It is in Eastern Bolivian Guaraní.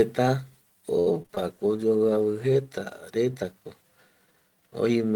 reta jetako oyoaviavi jeta retako, oime